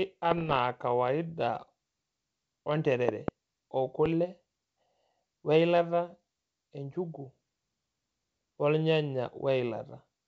anaakawaida onterere, okule, weilata e njugu, olnyanya weilata.